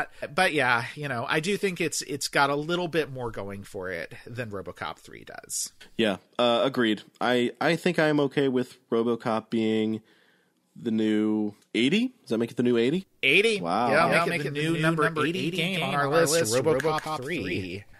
but yeah you know i do think it's it's got a little bit more going for it than robocop 3 does yeah uh agreed i i think i'm okay with robocop being the new 80? Does that make it the new 80? 80. Wow. Yeah, I'll make it the new number 80 game on our list, RoboCop 3.